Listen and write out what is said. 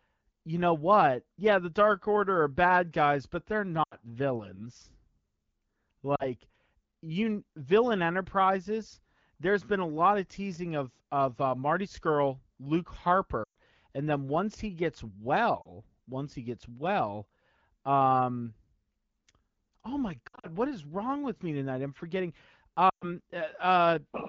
you know what? Yeah, the Dark Order are bad guys, but they're not villains. Like you villain enterprises, there's been a lot of teasing of of uh, Marty Scurll, Luke Harper, and then once he gets well, once he gets well, um Oh my god, what is wrong with me tonight? I'm forgetting um uh, uh